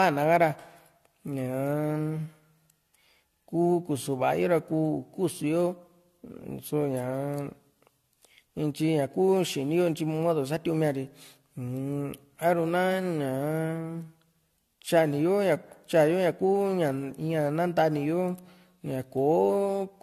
mana ka´ra ku ku´su va´a yo ra u´kusu yo só ñaa intyi ña ku xini yo ntyi modo satiu´n mia tyi uu-m a´ru ná ñaa tyani yo tyaayo ña ku ña in´a ña nantani yo ña kò´o